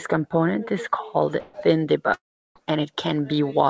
component is called thinDebug and can be watched